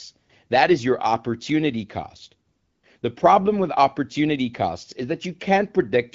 That is your opportunity cost. The problem with opportunity costs is that you can't predict